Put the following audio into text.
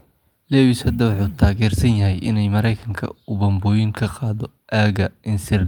Lewis hadda waxa uu taageersan yahay in Maraykanka uu bambooyinka ka qaado aagga Incirlik.